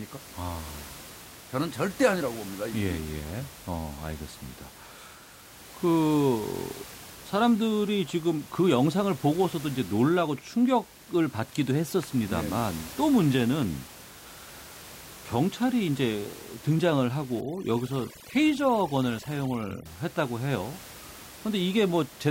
아. 저는 절대 아니라고 봅니다. 예, 예. 어, 알겠습니다. 그 사람들이 지금 그 영상을 보고서도 이제 놀라고 충격을 받기도 했었습니다만 네. 또 문제는 경찰이 이제 등장을 하고 여기서 테이저건을 사용을 했다고 해요. 그런데 이게 뭐